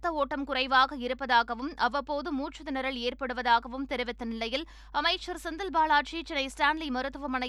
ரத்த ஓட்டம் குறைவாக இருப்பதாகவும் அவ்வப்போது மூச்சு திணறல் ஏற்படுவதாகவும் தெரிவித்த நிலையில் அமைச்சர் செந்தில் பாலாஜி சென்னை ஸ்டான்லி மருத்துவமனையில்